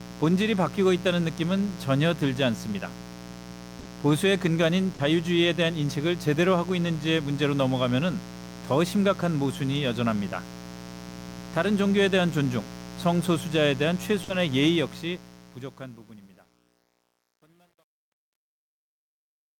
본질이 바뀌고 있다는 느낌은 전혀 들지 않습니다. 보수의 근간인 자유주의에 대한 인식을 제대로 하고 있는지의 문제로 넘어가면은 더 심각한 모순이 여전합니다. 다른 종교에 대한 존중, 성소수자에 대한 최소한의 예의 역시 부족한 부분입니다. 겉만 바꾸고 속이 그대로면은 오히려